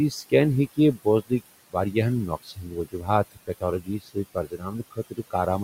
T scan ہٮ۪کہِ بوٛزنٕکۍ واریاہَن نوقص ہندِ وجوُحات پیتھولجی سۭتۍ پَرٛزناؤنہٕ خٲطرٕ کارآمَد